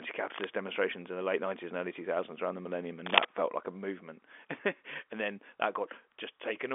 anti-capitalist demonstrations in the late 90s and early 2000s around the millennium and that felt like a movement and then that got just taken